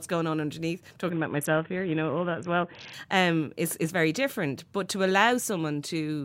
going on underneath, talking about myself here, you know, all that as well, um, is, is very different. But to allow someone to